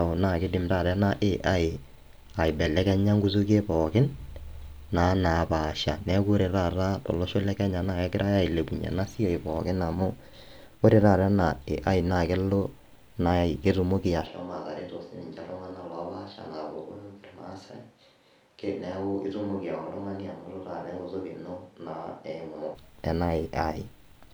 eyau keidim taata ena ai aibelekenya inkutukie pookin naaa naapasha neeku ore taata tolosho lekenya na kegirai ailepunyie ena siai pookin amu ore taata ena AI naa kelo naaji ketumoki ashomo atareto siininche iltung'anak loopaasha ena irmasai neeku itumoki ake oltung'ani anoto tenakata enkutuk ino eimu ena AI